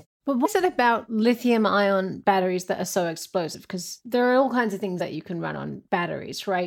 But what is it about lithium ion batteries that are so explosive? Because there are all kinds of things that you can run on batteries, right?